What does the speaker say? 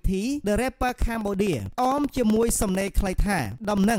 ធី The Rapper Cambodia អមជាមួយសំណេរខ្លីថាដំណឹង